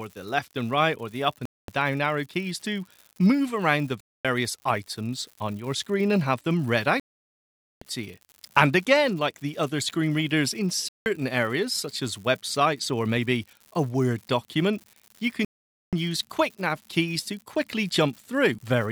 the left and right or the up and down arrow keys to move around the various items on your screen and have them read out to you. And again, like the other screen readers in certain areas, such as websites or maybe a Word document, you can use quick nav keys to quickly jump through various